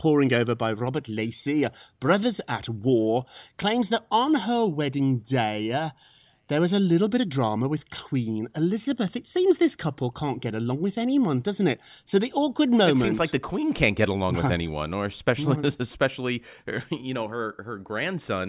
poring over by Robert Lacey, uh, Brothers at War, claims that on her wedding day, uh, there was a little bit of drama with Queen Elizabeth. It seems this couple can't get along with anyone, doesn't it? So the awkward moment. It seems like the Queen can't get along with anyone, or especially, especially, er, you know, her her grandson